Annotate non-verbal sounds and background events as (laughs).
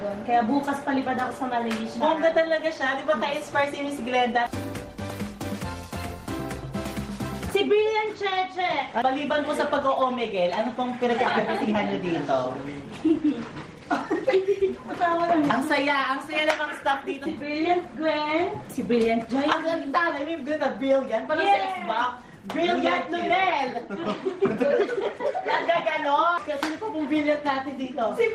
doon. Kaya bukas palipad ako sa Malaysia. Bongga talaga siya. Di ba nakaka-inspire si Miss Glenda? Si Brilliant Cheche! Paliban mo sa pag-oomigel, o ano pong pinagkakapisihan niyo dito? (laughs) ang saya, ang saya ng mga staff dito. Si Brilliant Gwen, si Brilliant Joy. Ang ganda, may Gwen na Brilliant, parang yeah. sa Xbox. Brilliant Noel! (laughs) Nagagano! Sino pa pong brilliant natin dito? Si